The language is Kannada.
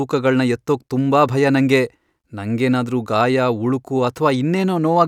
ತೂಕಗಳ್ನ ಎತ್ತೋಕ್ ತುಂಬಾ ಭಯ ನಂಗೆ. ನಂಗೇನಾದ್ರೂ ಗಾಯ, ಉಳುಕು ಅಥ್ವಾ ಇನ್ನೇನೋ